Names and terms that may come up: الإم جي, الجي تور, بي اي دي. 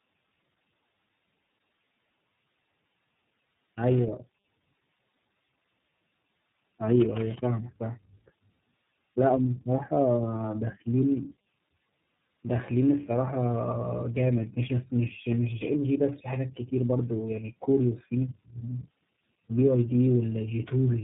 أيوه أيوه أيوه فاهمك فاهمك لا هم بصراحة داخلين داخلين الصراحة جامد مش مش مش ام جي بس في حاجات كتير برضو يعني الكوري والصيني بي اي دي والجي تور الجي